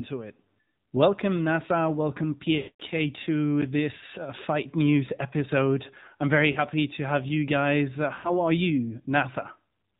into it. Welcome, NASA. Welcome, PHK, to this uh, fight news episode. I'm very happy to have you guys. Uh, are you, NASA?